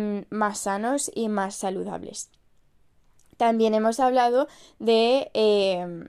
más sanos y más saludables. También hemos hablado de, eh,